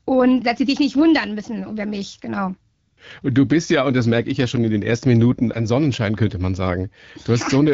und dass sie sich nicht wundern müssen über mich. Genau. Und du bist ja, und das merke ich ja schon in den ersten Minuten, ein Sonnenschein, könnte man sagen. Du hast so eine